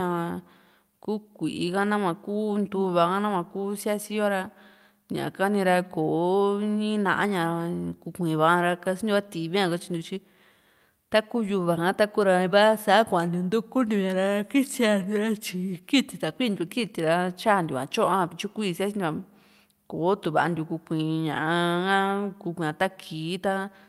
ña kuu kui´i ka nahua ku ntuva ka nahua kuu siasíyo ra ñaka ni ra kó´o iin ná´ña kuívaa ra kasintiu a tivi´a katyintiu tyi taku yuva ha taku ra iva sá kuantiu ntuku ntíuña ra kisíantiu ra tyi kiti takuintiu kiti ra tyantiu ña a tyo´a vityu kuíi siasíntiu´a kò´o tuvantiu kúkui ñá´a ka kúkuii ña ta kii ta